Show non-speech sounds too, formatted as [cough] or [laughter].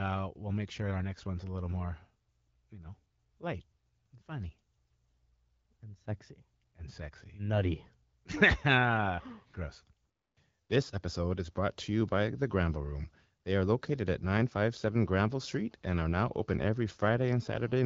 uh, we'll make sure our next one's a little more, you know, light and funny and sexy. And sexy. Nutty. [laughs] Gross. This episode is brought to you by the Granville Room. They are located at 957 Granville Street and are now open every Friday and Saturday